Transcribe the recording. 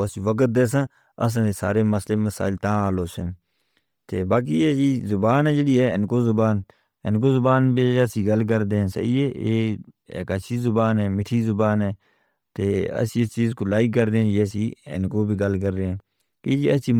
واسطے وقت دے سن، اس نے سارے مسئلے مسائل تانے آلو سن۔ باقی یہ جی زبان ہے جی انکو زبان، انکو زبان بھی جیسی گل کر دیں صحیح ہے، یہ ایک اچھی زبان ہے میٹھی زبان ہے، اس چیز کو لائک کر دیں جیسی ان کو بھی گل کر رہے ہیں، کہ جی اچھی